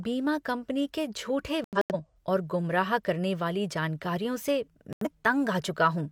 बीमा कंपनी के झूठे और गुमराह करने वाली जानकारियों से तंग आ चुका हूँ।